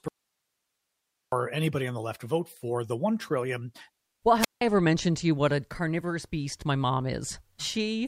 or anybody on the left vote for the 1 trillion? Well, I ever mentioned to you what a carnivorous beast my mom is? She